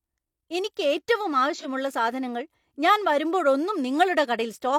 എനിക്ക് ഏറ്റവും ആവശ്യമുള്ള സാധനങ്ങൾ ഞാൻ വരുമ്പോഴോന്നും നിങ്ങളുടെ കടയിൽ സ്റ്റോക്ക്